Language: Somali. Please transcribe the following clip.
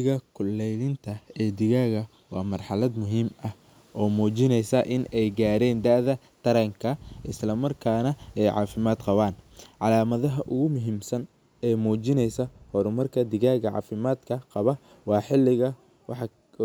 kuleylinta ee digaga wa marhalad muxiim ah oo mujinaysa in ay gareen taranka islamarkana ay cafimad gawaan, calamadaha oguwanagsan wahay mujinaysa hormar digaga cafimadka gawaa wa hilugan